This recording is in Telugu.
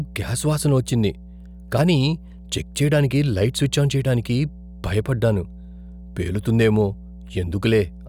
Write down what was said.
గ్యాస్ వాసన వచ్చింది కానీ చెక్ చేయడానికి లైట్ స్విచ్ ఆన్ చేయటానికి భయపడ్డాను. పేలుతుందేమో, ఎందుకులే